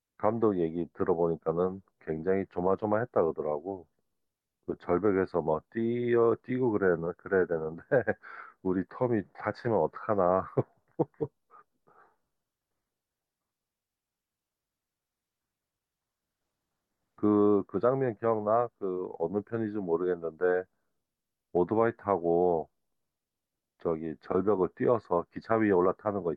감독 얘기 들어보니까는 굉장히 조마조마했다 그러더라고. 그 절벽에서 뭐 뛰어 뛰고 그래야 그래야 되는데 우리 톰이 다치면 어떡하나. 그 그 장면 기억나? 그 어느 편인지 모르겠는데 오토바이 타고 저기 절벽을 뛰어서 기차 위에 올라타는 거